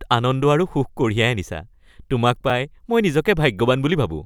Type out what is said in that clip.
আনন্দ আৰু সুখ কঢ়িয়াই আনিছা। তোমাক পাই মই নিজকে ভাগ্যৱান বুলি ভাবোঁ।